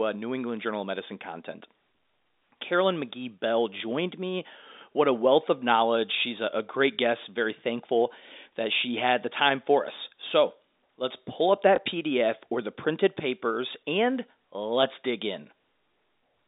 uh, New England Journal of Medicine content. Carolyn Magee Bell joined me. What a wealth of knowledge. She's a, a great guest. Very thankful that she had the time for us. So let's pull up that PDF or the printed papers and let's dig in.